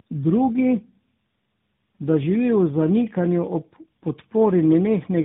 Drugi, da živi v zanikanju ob podpori nenehnega